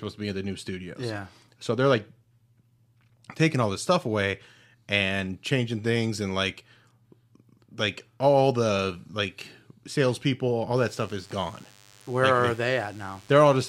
supposed to be in the new studios. Yeah. So they're like taking all this stuff away and changing things and like like all the like salespeople, all that stuff is gone. Where like, are they, they at now? They're all just